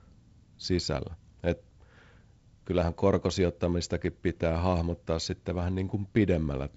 sisällä. Et kyllähän korkosijoittamistakin pitää hahmottaa sitten vähän niin kuin pidemmällä